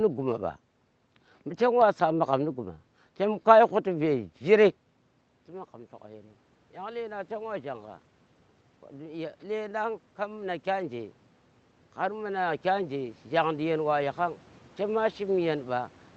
guma ɓa. mbu chem wasa magham ndi guma cem kayi khuti ve jire ti magham llogha yarem. yang ledan chem wa gjanga lendang kap muna kya nje har muna kye nje gjandi yen wa yihan chema shim yan ɓa,